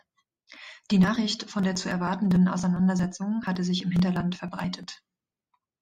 Die Nachricht von der zu erwartenden Auseinandersetzung hatte sich im Hinterland verbreitet.